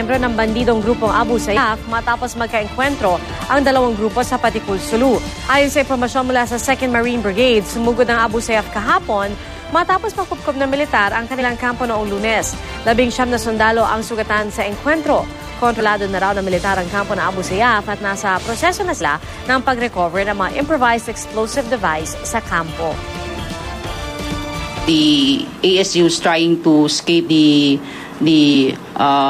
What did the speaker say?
ng bandidong grupong Abu Sayyaf matapos magkaengkwentro ang dalawang grupo sa Patikul Sulu. Ayon sa impormasyon mula sa 2nd Marine Brigade, sumugod ang Abu Sayyaf kahapon matapos makupkob ng militar ang kanilang kampo noong lunes. Labing siyam na sundalo ang sugatan sa engkwentro. Kontrolado na raw ng militar ang kampo ng Abu Sayyaf at nasa proseso na sila ng pag-recover ng mga improvised explosive device sa kampo. the ASU is trying to escape the the uh,